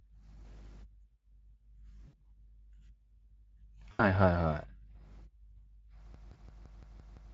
はいはいはい。